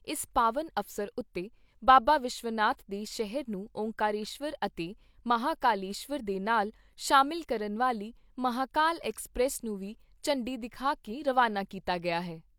ਇਸ ਪਾਵਨ ਅਵਸਰ ਉੱਤੇ ਬਾਬਾ ਵਿਸ਼ਵਨਾਥ ਦੇ ਸ਼ਹਿਰ ਨੂੰ ਓਅੰਕਾਰੇਸ਼ਵਰ ਅਤੇ ਮਹਾਕਲੇਸ਼ਵਰ ਦੇ ਨਾਲ ਸ਼ਾਮਿਲ ਕਰਨ ਵਾਲੀ ਮਹਾਂਕਾਲ ਐਕਸਪ੍ਰੈੱਸ ਨੂੰ ਵੀ ਝੰਡੀ ਦਿਖਾ ਕੇ ਰਵਾਨਾ ਕੀਤਾ ਗਿਆ ਹੈ।